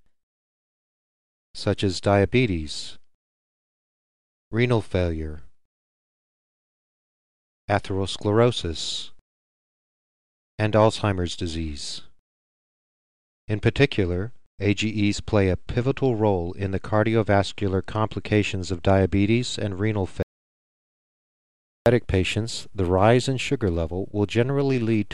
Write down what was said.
such as diabetes, renal failure, atherosclerosis, and Alzheimer's disease. In particular, AGEs play a pivotal role in the cardiovascular complications of diabetes and renal failure. diabetic patients, the rise in sugar level will generally lead